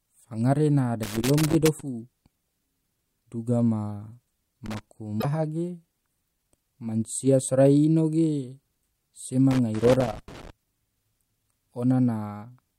fangare na dagilom ge dofu, duga ma maku laha ge mansia sorai ino ge sema ngai rora, ona na